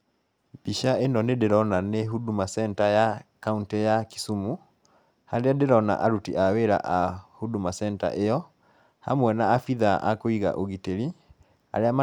Mbica ĩno nĩ ndĩrona nĩ Huduma Center ya kauntĩ ya Kisumu , harĩa ndĩrona aruti a wĩra a Huduma Center ĩyo, hamwe na abithaa a kũiga ũgitĩri arĩa